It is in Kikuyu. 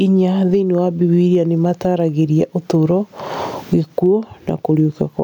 inya thĩinĩ wa Bibiria nĩ mataaragĩria ũtũũro, gĩkuũ, na kũriũka kwa